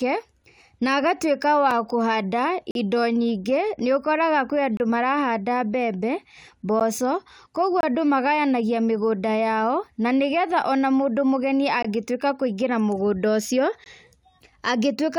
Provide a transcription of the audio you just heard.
na agatuĩka wa kũhanda indo nyingĩ. Nĩũkoraga kwĩ Andũ marahanda mbembe, mboco, koguo Andũ magayanagia mĩgũnda yao, na nĩgetha o na mũndũ mũgeni angĩtuĩka kũingĩra mũgũnda ũcio. Angĩtuĩka